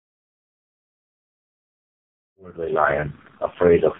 And the Lion answered, "I am a Cowardly Lion, afraid of